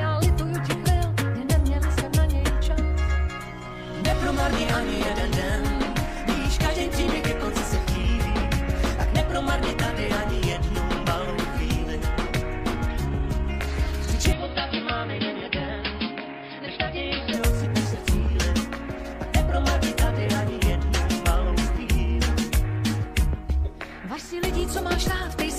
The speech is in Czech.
máme jen se ocitne se cíle, ani jednu malou chvíli. Vaš si co máš rád, se